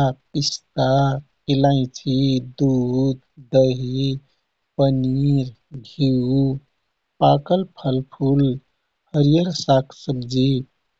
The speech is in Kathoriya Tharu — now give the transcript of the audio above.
पिस्ता, इलाइची, दुध, दही, पनिर, घ्यु, पाकल फलफुल, हरियर साग सब्जी,